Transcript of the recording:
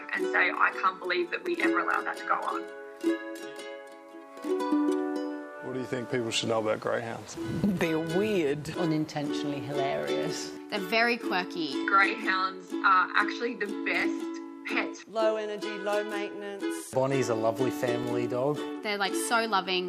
and say, I can't believe that we ever allowed that to go on. think people should know about greyhounds? They're weird. Unintentionally hilarious. They're very quirky. Greyhounds are actually the best pet. Low energy, low maintenance. Bonnie's a lovely family dog. They're like so loving.